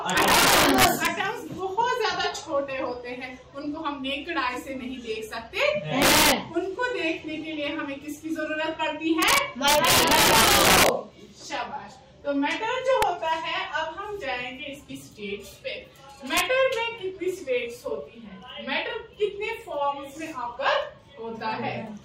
छोटे होते हैं उनको हम नेकड़ आय से नहीं देख सकते हैं उनको देखने के लिए हमें किसकी जरूरत पड़ती है शाबाश तो मैटर जो होता है अब हम जाएंगे इसकी स्टेट पे मैटर में कितनी स्टेट्स होती हैं मैटर कितने फॉर्म्स में आकर होता है